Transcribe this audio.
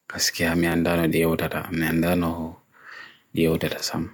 Nabba'en hulaandi ɗuum waɗiɗa dow mbunnde, waɗtani hayre ndarɗaaji.